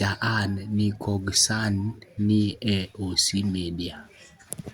Anna Nikoghosyan ne OC Media.